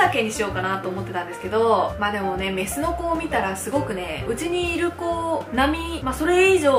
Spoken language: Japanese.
だけにしようかなと思ってたんですけどまあでもねメスの子を見たらすごくねうちにいる子並まあ、それ以上